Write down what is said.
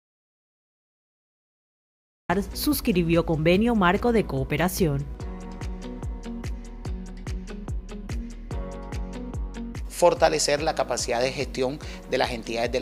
suscribió convenio marco de cooperación. fortalecer la capacidad de gestión de las entidades del